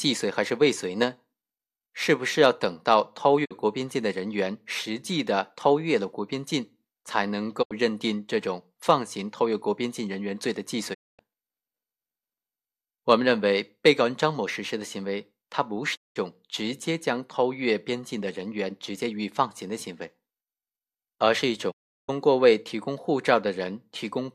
既遂还是未遂呢？是不是要等到偷越国边境的人员实际的偷越了国边境，才能够认定这种放行偷越国边境人员罪的既遂我们认为，被告人张某实施的行为，它不是种直接将偷越边境的人员直接予以放行的行为，而是一种通过为提供护照的人提供